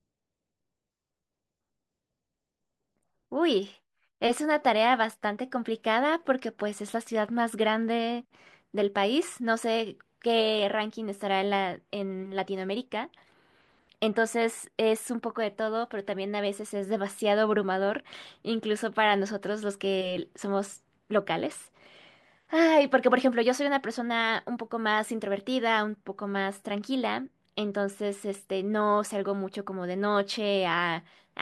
uy, es una tarea bastante complicada porque pues es la ciudad más grande del país. No sé qué ranking estará en la- en Latinoamérica. Entonces es un poco de todo, pero también a veces es demasiado abrumador, incluso para nosotros los que somos locales. Ay, porque por ejemplo, yo soy una persona un poco más introvertida, un poco más tranquila, entonces este no salgo mucho como de noche a